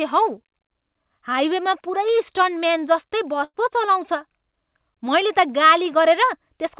हौ! हाइवेमा पुरै स्टन्टम्यान जस्तै बस पो चलाउँछ। मैले त गाली गरेर त्यसको